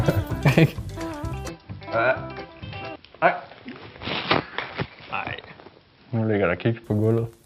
Ja. Nu ligger der kiks på gulvet.